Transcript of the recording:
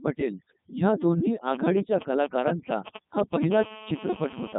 पटेल ह्या दोन्ही आघाडीच्या कलाकारांचा हा पहिलाच चित्रपट होता.